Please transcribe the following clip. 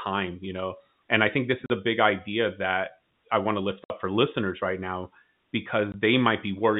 time, you know. And I think this is a big idea that I want to lift up for listeners right now because they might be worried